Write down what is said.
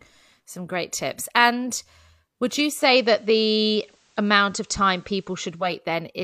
some great tips. And would you say that the amount of time people should wait then